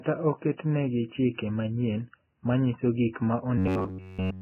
kata oketnegi chike manyien manyiso gik ma onego otim